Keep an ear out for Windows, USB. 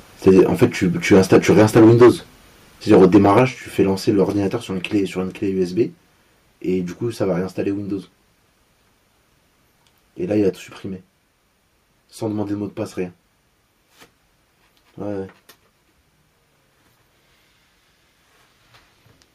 en fait, tu, tu, installes, tu réinstalles Windows. C'est-à-dire au démarrage, tu fais lancer l'ordinateur sur une clé sur une clé USB et du coup ça va réinstaller Windows. Et là il a tout supprimé sans demander de mot de passe rien. Ouais, ouais.